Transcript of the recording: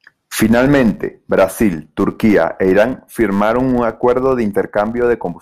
Finalmente, Brasil, Turquía e Irán firmaron un acuerdo de intercambio de